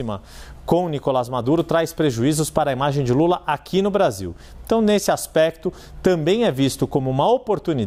com Nicolás Maduro traz prejuízos para a imagem de Lula aqui no Brasil. Então, nesse aspecto, também é visto como uma oportunidade